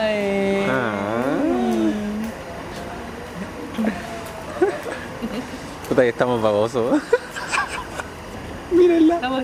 Ay. Ah. Puta estamos babosos. Mírenla. Estamos